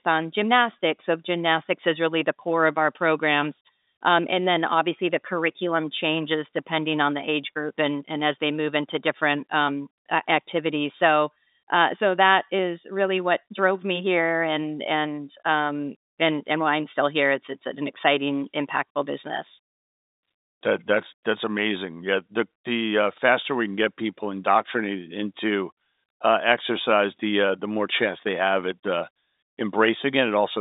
on gymnastics. So gymnastics is really the core of our programs. Um, and then obviously the curriculum changes depending on the age group and, and as they move into different um, activities. So uh, so that is really what drove me here, and and um, and and why I'm still here. It's it's an exciting, impactful business. That that's that's amazing. Yeah, the the uh, faster we can get people indoctrinated into uh, exercise, the uh, the more chance they have at uh, embracing it, and also